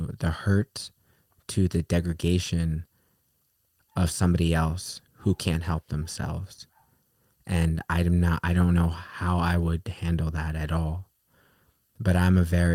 the hurt, to the degradation of somebody else who can't help themselves. And I'm not I don't know how I would handle that at all. But I'm a